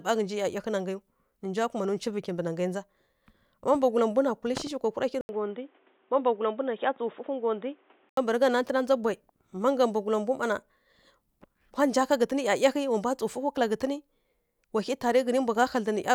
mba ˈyayaghǝ nǝ gyǝw nǝ kuma nǝ cuvǝ kimɓǝ nǝ gyi nja ma mbwagula mbwa na kulǝ shǝshǝ kwa wur hyi nǝ ngga nda ma mbwagula mbwǝ na hya tsu fǝghǝw bargha ghǝtǝn bwhima ngga mbwagula mbwǝ ma na wa nja ghǝtǝn ˈyayaghǝ wa mbwa tsu fǝghǝw kala ghǝtǝn wa hyi tar ghǝtǝn mba gha hadlǝn nǝ